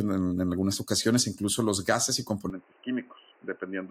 en, en algunas ocasiones, incluso los gases y componentes químicos, dependiendo